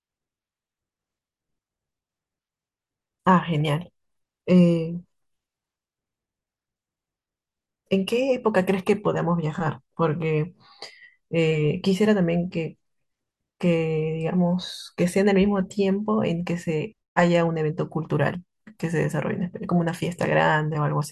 Ah, genial. Eh, ¿en qué época crees que podamos viajar? Porque eh, quisiera también que, que, digamos, que sea en el mismo tiempo en que se haya un evento cultural que se desarrolle, como una fiesta grande o algo así.